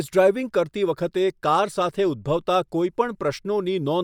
driving કરતી વખતે, car સાથે ઉદભવતા કોઈપણ પ્રશ્નોની નોંધ